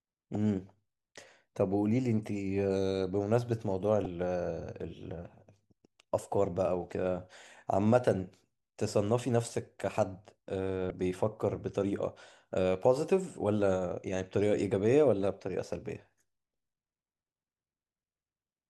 امم طب وقولي لي انت بمناسبة موضوع ال افكار بقى وكده عامة تصنفي نفسك كحد آه، بيفكر بطريقة بوزيتيف ولا يعني بطريقة ايجابية ولا بطريقة سلبية